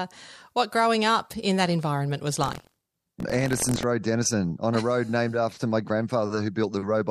what growing up in that environment was like? Anderson's Road, Denison, on a road named after my grandfather who built the road